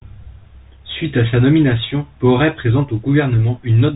Suite à sa nomination, Borret présente au gouvernement une note